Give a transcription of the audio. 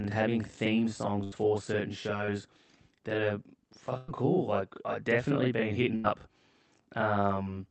having theme songs for certain shows that are fucking cool. Like I definitely been hitting up um,